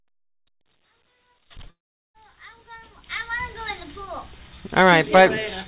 All right, but later.